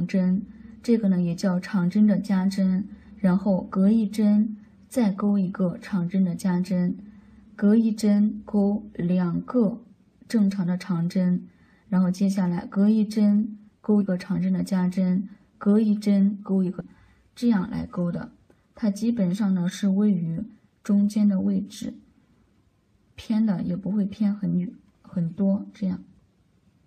针，这个呢也叫长针的加针，然后隔一针再钩一个长针的加针。隔一针钩两个正常的长针，然后接下来隔一针钩个长针的加针，隔一针钩一个这样来钩的，它基本上呢是位于中间的位置，偏的也不会偏很远很多。这样，